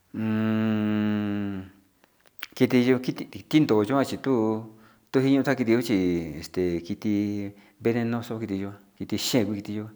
kiti yo kindo yuan chitu yunjan kituña chi este venenoxo kiti yuan kiti xhee yo'o kiti yuan